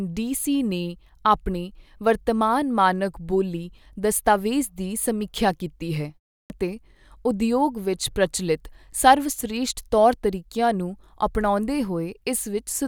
ਨੇ ਆਪਣੇ ਵਰਤਮਾਨ ਮਾਨਕ ਬੋਲੀ ਦਸਤਾਵੇਜ ਦੀ ਸਮੀਖਿਆ ਕੀਤੀ ਹੈ ਅਤੇ ਉਦਯੋਗ ਵਿੱਚ ਪ੍ਰਚਲਿਤ ਸਰਵਸ਼੍ਰੇਸ਼ਠ ਤੌਰ ਤਰੀਕਿਆਂ ਨੂੰ ਅਪਣਾਉਂਦੇ ਹੋਏ ਇਸ ਵਿੱਚ